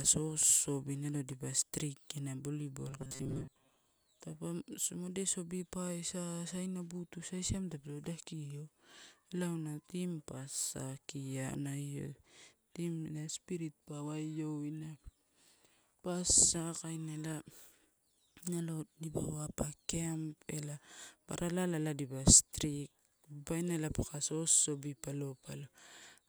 sosobi dipa strikeina volleyball kasi ma taupa mode soboipae sa sai nabaitu sai siam tapelo dakio ela auna team pa assakia auna io team spirit pa waiouna pa asakaina. Nalo dipauwa pa camp ela barala ala dipa strike, babaina paka sosobi palopalo,